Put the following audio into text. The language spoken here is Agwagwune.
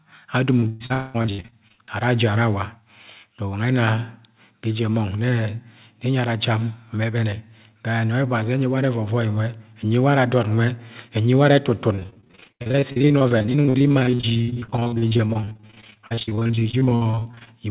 adomo ise jẹ ara aji ara awa wa nwe ena ga eje mong nni nyerra cham nbẹbẹnẹ ga ne obazi unyi warẹ ẹvọvọi nwe, enyi warẹ adọn nwẹ enyi ware etutun ire sẹ iri inna ọvẹn ye ima iji ikẹngo ga eje emọng ashi íbọni izɨ̃m iji mọ